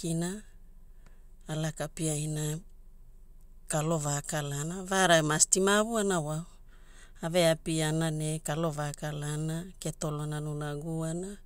alakapiaina, kalova akala'ana, va'ara masti maveavuana wau ave apiana ne kalova akala'ana, ketolo nanuna agu'uana,